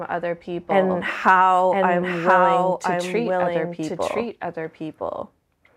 other people and how I'm willing to treat other people.